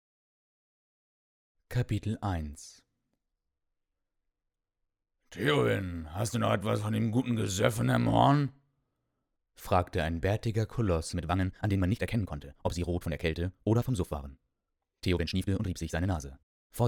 Kapitel 1 Theoin, hast du noch etwas von dem guten Gesöff in am Horn? fragte ein bärtiger Koloss mit Wangen, an denen man nicht erkennen konnte, ob sie rot von der Kälte oder vom Suff waren. Theowen schniefte und rieb sich seine Nase.